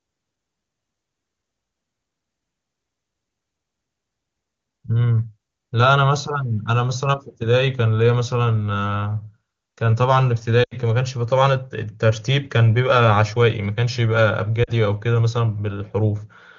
مم. لا انا مثلا انا مثلا في ابتدائي كان ليا مثلا آه، كان طبعا الابتدائي ما كانش بيبقى- طبعا الت- الترتيب كان بيبقى عشوائي ما كانش بيبقى ابجدي او كده مثلا بالحروف